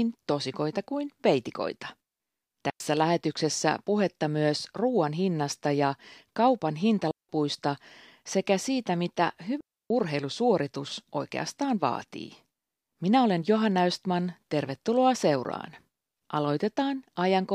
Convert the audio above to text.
tosikoita kuin peitikoita. Tässä lähetyksessä puhetta myös ruoan hinnasta ja kaupan hintalapuista sekä siitä, mitä hyvä urheilusuoritus oikeastaan vaatii. Minä olen Johanna Östman, tervetuloa seuraan. Aloitetaan